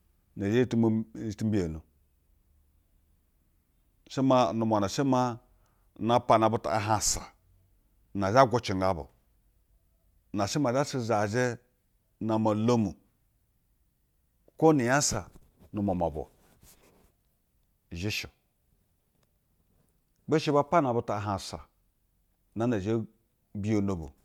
ne ti mun ti mbiyono. She maa n ndumwa na she maa una pana butu ahansa da zhe gwuce jga bu. Na she maa zha she zhajɛ no mo lomu, kowo bu unyasa nu mwamwa bwa o. I zhɛ she o be she ba pana butu ahansa naa na zhe mbiyono bu.